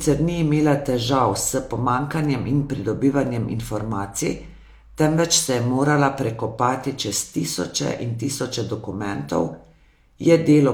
sicer ni imela težav s pomanjkanjem in pridobivanjem informacij, temveč se je morala prekopati čez tisoče in tisoče dokumentov, je delo